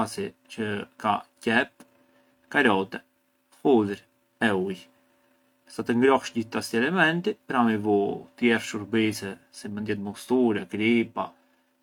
basi çë ka qep, karote, hudhrë, sa të ngrohsh gjith sti elementi pra’ i vu tjerë shurbise si mënd jenë mustura, kripa,